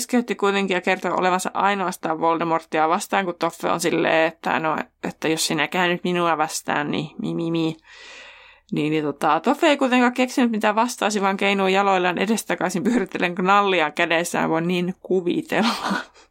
keskeytti kuitenkin ja kertoi olevansa ainoastaan Voldemortia vastaan, kun Toffe on silleen, että, no, että jos sinä nyt minua vastaan, niin mi, mi, mi. Niin, niin tota, Toffe ei kuitenkaan keksinyt mitään vastaasi, vaan keinuu jaloillaan edestakaisin pyörittelen knallia kädessään, voi niin kuvitella.